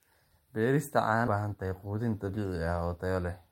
Beerista caanaha baahan tahay quudin dabiici ah oo tayo leh.